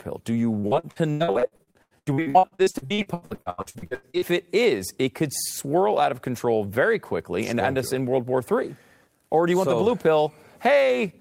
pill? Do you want to know it? Do we want this to be public knowledge? Because if it is, it could swirl out of control very quickly and end us in World War III. Or do you want so, the blue pill? Hey,